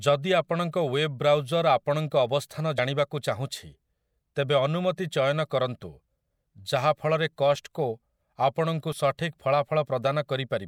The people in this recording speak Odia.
ଯଦି ଆପଣଙ୍କ ୱେବ୍ ବ୍ରାଉଜର୍ ଆପଣଙ୍କ ଅବସ୍ଥାନ ଜାଣିବାକୁ ଚାହୁଁଛି, ତେବେ 'ଅନୁମତି' ଚୟନ କରନ୍ତୁ, ଯାହାଫଳରେ କଷ୍ଟ୍‌କୋ ଆପଣଙ୍କୁ ସଠିକ ଫଳାଫଳ ପ୍ରଦାନ କରିପାରିବ